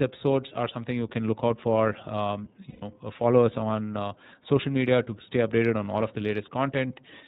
episodes are something you can look out for. Um, you know, follow us on social media to stay updated on all of the latest content.